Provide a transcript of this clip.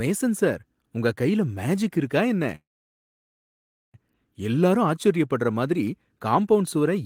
Mason sir, உங்க கையில magic இருக்கா என்ன! எல்லாரும் ஆச்சரியப்படுற மாதிரி காம்பவுண்ட் சுவர